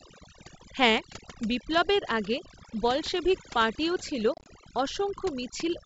হ্যাঁ, বিপ্লবের আগে বলশেভিক পার্টিও ছিল, অসংখ্য মিছিল,